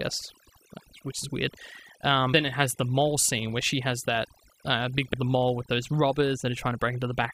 guess which is weird. Um, then it has the mall scene where she has that uh, big with the mall with those robbers that are trying to break into the back